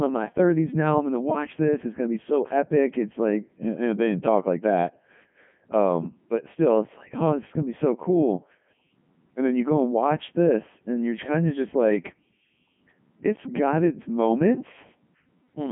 in my 30s now. I'm going to watch this. It's going to be so epic. It's like, you know, they didn't talk like that. Um, but still, it's like, oh, this is going to be so cool. And then you go and watch this, and you're kind of just like, it's got its moments. Mm-hmm.